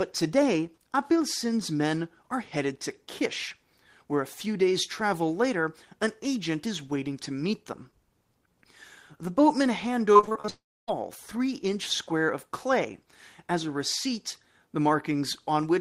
But today, Apilsin's men are headed to Kish, where a few days' travel later, an agent is waiting to meet them. The boatmen hand over a small three inch square of clay as a receipt, the markings on which